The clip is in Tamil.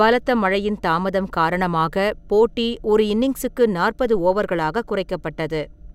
பலத்த மழையின் தாமதம் காரணமாக போட்டி ஒரு இன்னிங்ஸுக்கு நாற்பது ஓவர்களாக குறைக்கப்பட்டது.